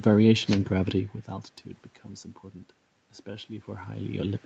variation in gravity with altitude becomes important, especially for highly elliptical